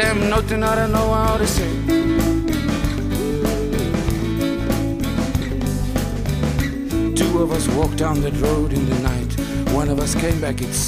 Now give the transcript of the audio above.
damn note, and I don't know how to sing. Two of us walk down that road in the night one of us came back, it